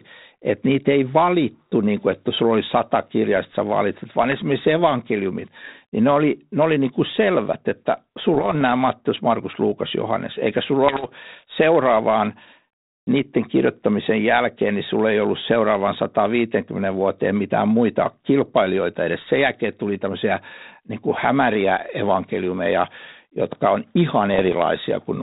että niitä ei valittu, niin kuin, että sulla oli sata kirjaa, sä valitset, vaan esimerkiksi evankeliumit, niin ne oli, ne oli niin kuin selvät, että sulla on nämä Matteus, Markus, Luukas, Johannes, eikä sulla ollut seuraavaan niiden kirjoittamisen jälkeen, niin sulla ei ollut seuraavaan 150 vuoteen mitään muita kilpailijoita edes. Sen jälkeen tuli tämmöisiä niin kuin hämäriä evankeliumeja, jotka on ihan erilaisia kuin